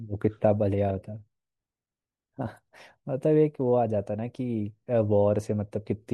वो कितना बढ़िया होता हाँ, मतलब एक वो आ जाता है ना कि वॉर से मतलब कितनी